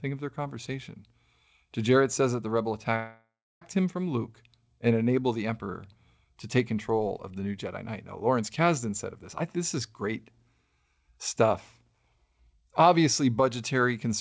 of their conversation. Jared says that the rebel attack him from Luke and enable the Emperor to take control of the new Jedi Knight. Now, Lawrence Kasdan said of this, I, this is great stuff. Obviously, budgetary